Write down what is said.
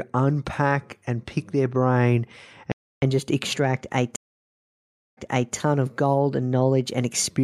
unpack and pick their brain and just extract a ton of gold and knowledge and experience